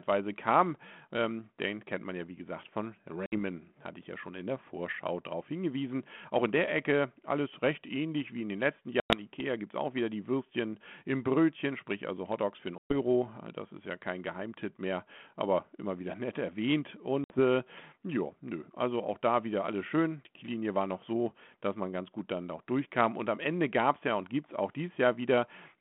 zeitweise kam. Ähm, den kennt man ja, wie gesagt, von Raymond. Hatte ich ja schon in der Vorschau drauf hingewiesen. Auch in der Ecke alles recht ähnlich wie in den letzten Jahren. Ikea gibt es auch wieder die Würstchen im Brötchen, sprich also Hotdogs für einen Euro. Das ist ja kein Geheimtipp mehr, aber immer wieder nett erwähnt. Und äh, ja, nö, also auch da wieder alles schön. Die Linie war noch so, dass man ganz gut dann auch durchkam. Und am Ende gab es ja und gibt es auch dieses Jahr wieder,